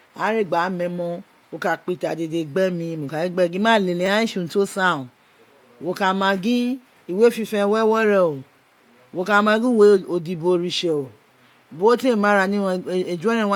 aghan re gba ra mon emo o ka kpita dede gbe mi mo ka gin maa ule aghan eei tse urun ti o sani wo ka ma gin iwe fifen wi ewo re o wo ka ma gin uwo odibo oritse biri wo tw mu ara ni eju eren owun